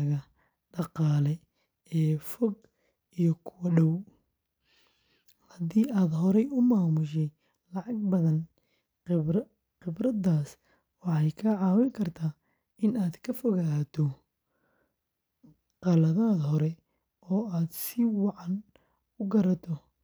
dhaqaale ee fog iyo kuwa dhow; haddii aad horay u maamushay lacag badan, khibraddaas waxay kaa caawin kartaa in aad ka fogaato khaladaad hore oo aad si wacan u garato